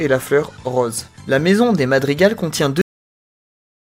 et la fleur rose. La maison des Madrigals contient deux